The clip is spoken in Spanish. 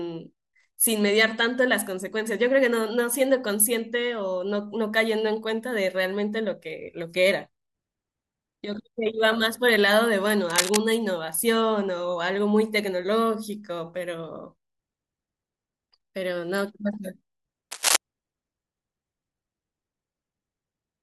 sin mediar tanto las consecuencias. Yo creo que no, no siendo consciente o no, no cayendo en cuenta de realmente lo que, lo que era. Yo creo que iba más por el lado de, bueno, alguna innovación o algo muy tecnológico, pero, pero no. qué pasa.